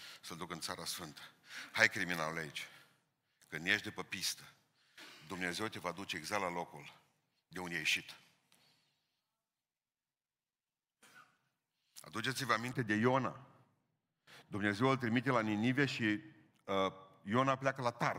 să duc în Țara Sfântă. Hai criminal aici. Când ești de pe pistă, Dumnezeu te va duce exact la locul de unde ai ieșit. Aduceți-vă aminte de Iona. Dumnezeu îl trimite la Ninive și uh, Iona pleacă la